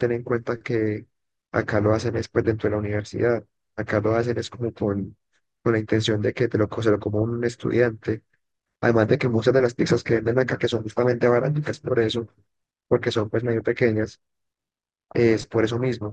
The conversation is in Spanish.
ten en cuenta que acá lo hacen después dentro de la universidad, acá lo hacen es como con, con la intención de que te lo, co- se lo coma un estudiante, además de que muchas de las pizzas que venden acá que son justamente baratas por eso, porque son pues medio pequeñas, es por eso mismo,